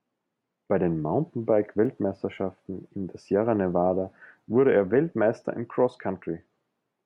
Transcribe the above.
Bei den Mountainbike-Weltmeisterschaften in der Sierra Nevada wurde er Weltmeister im Cross Country.